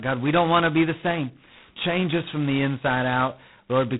God, we don't want to be the same. Change us from the inside out, Lord,